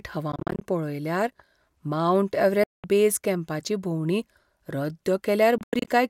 हवामान पळयल्यार, Mount Everest base कॅम्पाची भोंवडी रद्द केल्यार बरी काय